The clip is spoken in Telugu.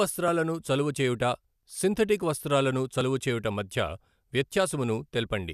వస్త్రాలను చలువచేయుట సింధటిక్ వస్త్రాలను చలువచేయుట మధ్య వ్యత్యాసమును తెల్పండి.